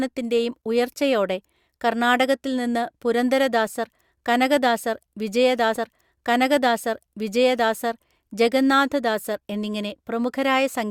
ഉയർച്ചയോടെ, കർണാടകത്തിൽനിന്ന് പുരന്ദരദാസർ, കനകദാസർ, വിജയദാസർ, ജഗന്നാഥദാസർ എന്നിങ്ങനെ പ്രമുഖരായ